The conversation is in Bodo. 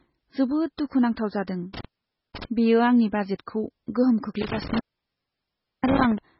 जोबोद दुखु नांथाव जादों। बेयो आंनि बाजेटखौ गोहोम खोख्लैगासिनो